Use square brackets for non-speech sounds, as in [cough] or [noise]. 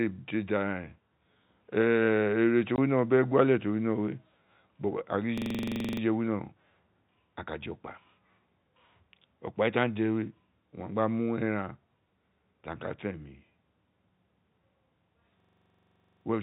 kele daa reen [hesitation] ere ti o wino bi eguale ti o wino̦ we bo̦bo̦ agin gidije wino̦ a ka ta o̦kpa o̦kpa ti a no̦ da we owun a gba mu eran ti aghaan ka fi emi were owun